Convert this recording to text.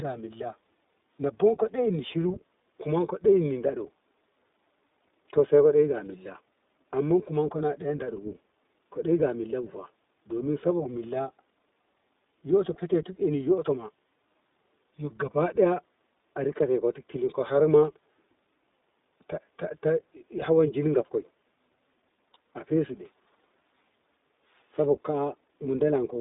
ga milla na bonko ɗeyin ni shiru kuman ko ɗayan ni daro to sara daya ga milla amma kuman ko da daɗo bu ka ɗoi ga milla bu fa domin sabob milla yoto fetetu eni yotoma yu gabaɗaya hotin tilin ko har ma ta ta hawan jini gab koi a fesiɗe sabog ka a mu dalan